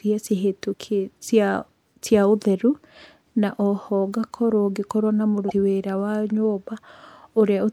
iria cia ũtheru, na oho ngakorwo na mũruti wa wĩra wa nyũmba ũrĩa